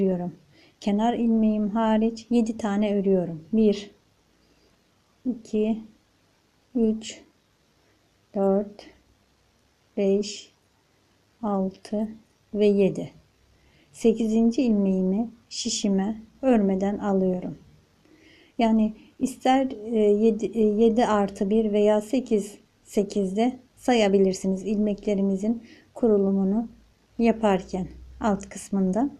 örüyorum. Kenar ilmeğim hariç 7 tane örüyorum. 1 2 3 4 5 6 ve 7. 8. ilmeğimi şişime örmeden alıyorum. Yani ister 7, e, e, artı 1 veya 8 8'de sayabilirsiniz ilmeklerimizin kurulumunu yaparken alt kısmında